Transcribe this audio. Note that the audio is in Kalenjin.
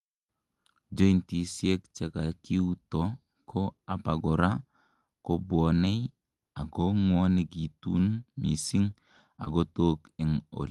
jointisiek chekakiuto ko abakora kobwonei, ako ngwonekitun missing agotok en